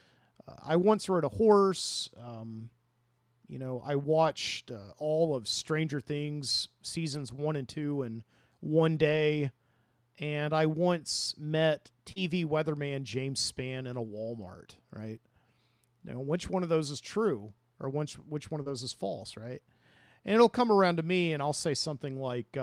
uh, I once rode a horse. Um, you know, I watched uh, all of Stranger Things seasons one and two in one day. And I once met TV weatherman James Spann in a Walmart, right? Now, which one of those is true or which, which one of those is false, right? And it'll come around to me and I'll say something like,